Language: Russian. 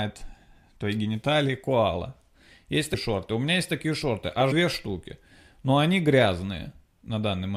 твои гениталии коала. Есть шорты. У меня есть такие шорты, аж две штуки. Но они грязные на данный